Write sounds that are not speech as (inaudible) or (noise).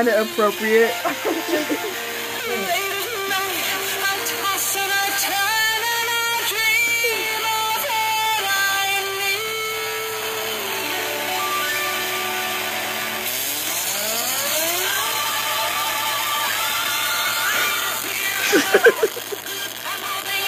it appropriate. (laughs)